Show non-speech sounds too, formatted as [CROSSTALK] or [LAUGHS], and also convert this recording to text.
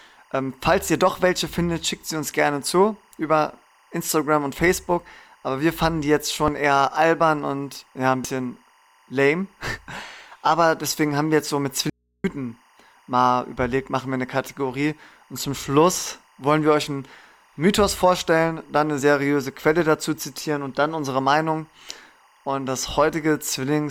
Ähm, falls ihr doch welche findet, schickt sie uns gerne zu über Instagram und Facebook, aber wir fanden die jetzt schon eher albern und ja, ein bisschen lame. [LAUGHS] Aber deswegen haben wir jetzt so mit Zwillingsmythen mal überlegt, machen wir eine Kategorie. Und zum Schluss wollen wir euch einen Mythos vorstellen, dann eine seriöse Quelle dazu zitieren und dann unsere Meinung. Und das heutige Zwillings,